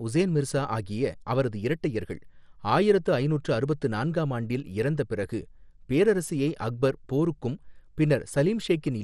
உசேன் மிர்சா ஆகிய அவரது இரட்டையர்கள் ஆயிரத்து ஐநூற்று அறுபத்து நான்காம் ஆண்டில் இறந்த பிறகு, பேரரசியை அக்பர் போருக்கும் பின்னர் சலீம் ஷேக்கின்